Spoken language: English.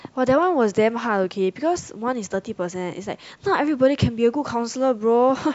!wow! that one was damn hard okay because one is thirty percent is like not everybody can be a good counsellor bro